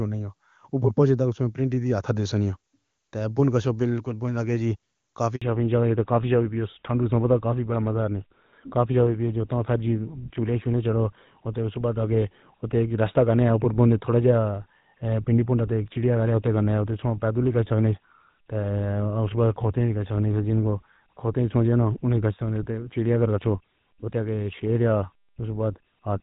چھُٹݨا ہیا۔ اُتے پُڄے تاں پرنٹنگ وی ہتھ دِکھاݨی کائنی تے بݨ کجھ بلکل بولے لڳے جی کافی شاپ جا ڳئے تاں کافی پیو۔ ٹھنڈ توں پتہ کافی وݙا مزا آندا کائنی۔ کافی پیا ویندا اے جی چولھے شولھے چڑھو۔ اُتے صبح اڳوں اُتے راہ کݨے اُتے تھوڑا جاہوں پنڈی پونڈا تے ہک چڑیا گھر ہووݨ کݨے اُتے پیادے ہی کیہ سڳݨے تے اُس بعد کیہدن ہن نہ سو جنہاں کوں کھووݨ بولے جیویں نہ سڳدن تے چڑیا گھر کجھ۔ اُتے اڳوں شیر یا اُس وچ ہاتھی